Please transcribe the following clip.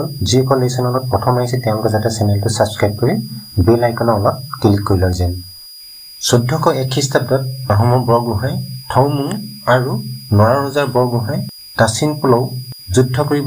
যিসকল এই চেনেলত প্ৰথম আহিছে তেওঁলোকে যাতে চেনেলটো ছাবস্ক্ৰাইব কৰি বেল আইকনৰ অলপ ক্লিক কৰি লৈ যেন চৈধ্যশ এক খ্ৰীষ্টাব্দত আহোমৰ বৰগোহাঁই থৌমু আৰু নৰা ৰজাৰ বৰগোহাঁই তাচিন পুলৌ যুদ্ধ কৰিবলৈ